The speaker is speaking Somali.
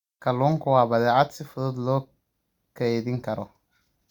Kalluunku waa badeecad si fudud loo kaydin karo.